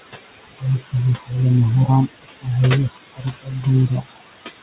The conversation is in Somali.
Fooshu waxay lama huraan u tahay waxtarka gowraca.